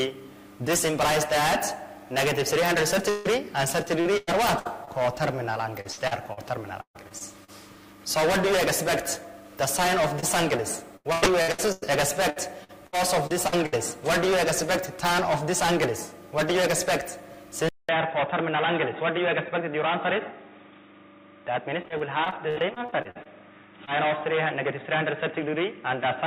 This implies that negative 330 degree and 30 degree are what? called terminal angles. They are called terminal angles. So what do you expect? The sine of this angle What do you expect? Cos of this angle What do you expect? Tan of this angle what do you expect? Since they are co-terminal angles, what do you expect your answer is? That means they will have the same answer is. Sine of 3, negative 330 degree and the sine of